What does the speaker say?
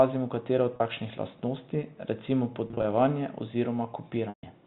opazimo katero od takšnih lastnosti, recimo podvojevanje oziroma kopiranje.